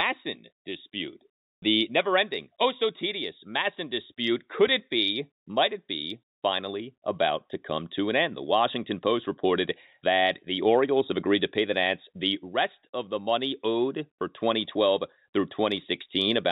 MASN dispute. The never ending, oh so tedious MASN dispute. Could it be, might it be, finally about to come to an end. The Washington Post reported that the Orioles have agreed to pay the Nats the rest of the money owed for 2012 through 2016, about